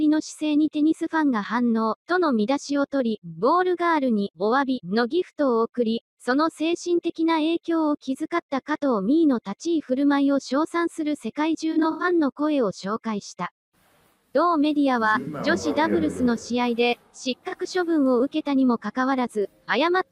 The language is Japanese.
りの姿勢にテニスファンが反応、との見出しを取り、ボールガールに、お詫び、のギフトを送り、その精神的な影響を気遣った加藤美衣の立ち居振る舞いを称賛する世界中のファンの声を紹介した。同メディアは女子ダブルスの試合で失格処分を受けたにもかかわらず誤っ